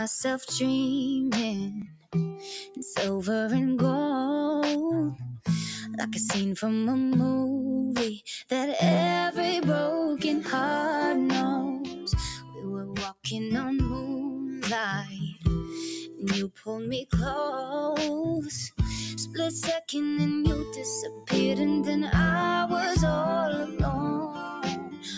myself dreaming in silver and gold, like a scene from a movie that every broken heart knows. We were walking on moonlight, and you pulled me close. Split second, and you disappeared, and then I.